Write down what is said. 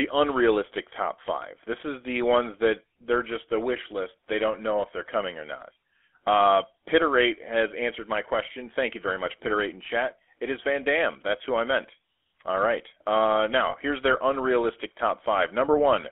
unrealistic top five. This is the ones that they're just the wish list. They don't know if they're coming or not. Uh, Pitterate has answered my question. Thank you very much, Pitterate in chat. It is Vandham. That's who I meant. All right. Uh, now, here's their unrealistic top five. Number one,